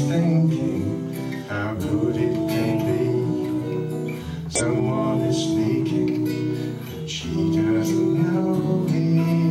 thinking How good it can be Someone is speaking But she doesn't know he's